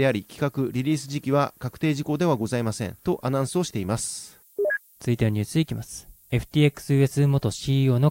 であり企画リリース時期は確定事項ではございませんとアナウンスをしています続いてはニュースいきます FTXUS 元 CEO の